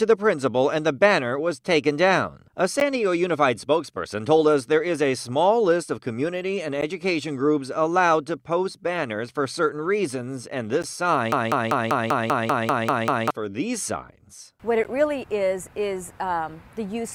to the principal and the banner was taken down. A San Diego Unified spokesperson told us there is a small list of community and education groups allowed to post banners for certain reasons, and this sign for these signs, signs. What it really is is um, the use